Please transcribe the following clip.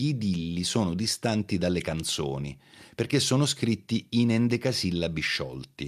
idilli sono distanti dalle canzoni, perché sono scritti in endecasillabi sciolti,